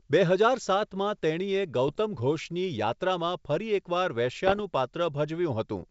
બે હજાર સાતમાં તેણીએ ગૌતમ ઘોષની યાત્રામાં ફરી એક વાર વેશ્યાનું પાત્ર ભજવ્યું હતું.